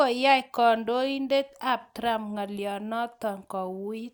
Kokoyai kandoinatet ab Trump ng'alyanoto kouit